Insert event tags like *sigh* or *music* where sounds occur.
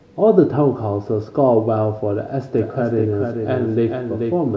all the town councils scored well for the estate *unintelligible* and lift performance